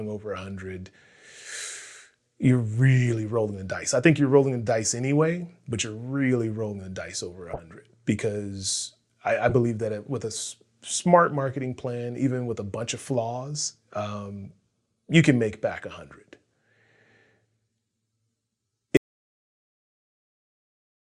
over 100, you're really rolling the dice. I think you're rolling the dice anyway, but you're really rolling the dice over 100 because I, I believe that with a s- smart marketing plan, even with a bunch of flaws, um, you can make back 100. If